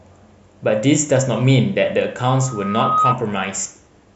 but this does not mean that the accounts were not compromised